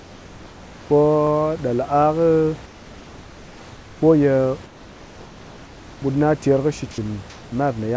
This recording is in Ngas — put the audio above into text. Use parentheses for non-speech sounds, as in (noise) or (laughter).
ko (hesitation) ɗal a ko ko ye ɓut na ter kɨ shikchɨn mar ye